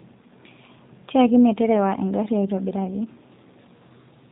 tiaki meterewa engari aitobiraki